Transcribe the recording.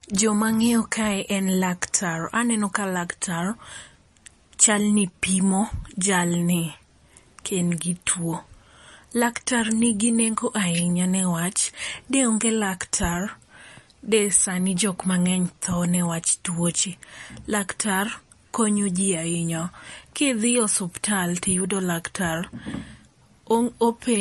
Jomang'eyo ka en laktar aneno ka laktar chalni pimo jalni ka en gi tuo. Laktar nigi nengo ahinya newach de onge laktar de sani jok mang'eny tho ne wach tuoche. Laktar konyo ji ahinya kidhi e osiptal tiyudo laktar